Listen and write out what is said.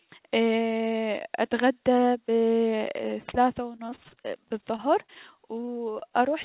ايي- اتغدى بثلاثة و نص بالضهر و اروح